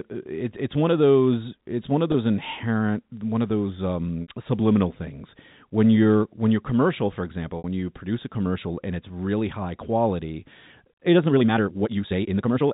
it, it's one of those it's one of those inherent one of those um, subliminal things when you're when you're commercial for example when you produce a commercial and it's really high quality it doesn't really matter what you say in the commercial